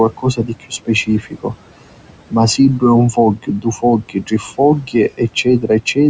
qualchi cosa di chiù specificu. Ma siddu è un fogghiu, dui fogghi, tri fogghi ecc. ecc.